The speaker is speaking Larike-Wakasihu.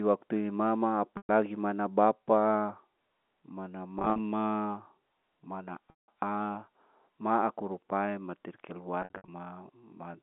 waktu imama apalagi mana bapa, mana mama, mana aa, ma aku rupae matir keluarga kama